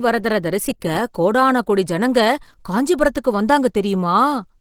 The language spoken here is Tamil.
வரதரை தரிசிக்க கோடான கோடி ஜனங்க காஞ்சிபுரத்துக்கு வந்தாங்க தெரியுமா?